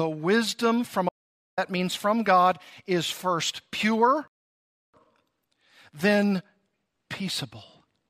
wisdom from that means from God, is first pure, then peaceable.